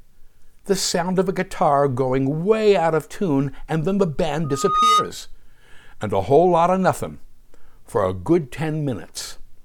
the sound of a guitar going way out of tune and then the band disappears and a whole lot of nothing for a good 10 minutes.